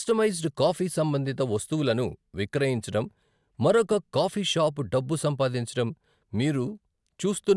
customized coffee సంబంధిత వస్తువులను విక్రయించడం మరొక కాఫీ షాప్ డబ్బు సంపాదించడం మీరు